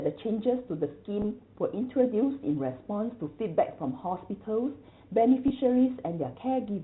the changes to the scheme were introduce in response to feedback from hospitals beneficiaries and their caregivers